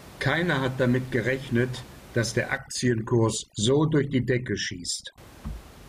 Keiner hat damit gerechnet, dass der Aktienkurs so durch die Decke schießt.